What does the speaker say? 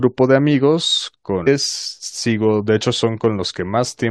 grupo de amigos con cuales sigo, de hecho son con los que más